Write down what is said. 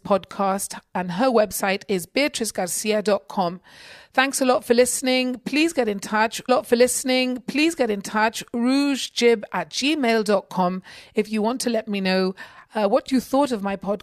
podcast. And her website is Beatriz beatricegarcia.com. Thanks a lot for listening. Please get in touch, rougejib at gmail.com, if you want to let me know uh, what you thought of my